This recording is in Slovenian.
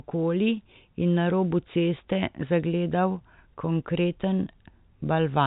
naokoli in na robu ceste zagledal konkreten balvan.